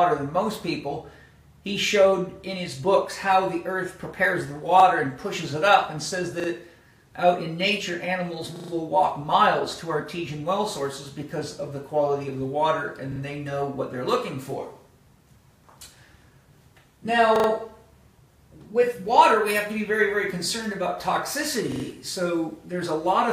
than most people, he showed in his books how the earth prepares the water and pushes it up and says that out in nature, animals will walk miles to artesian well sources because of the quality of the water and they know what they're looking for. Now, with water, we have to be very, very concerned about toxicity. So there's a lot of